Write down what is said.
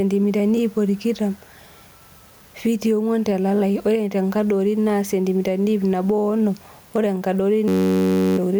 sentimitani iip otikitam (fitii ong'wan) telalai .Ore enkadori naa sentimitani iip nabo oonom(ore enkadori ntokitin